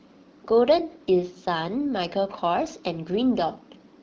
Golden East Sun Michael Kors and Green Dot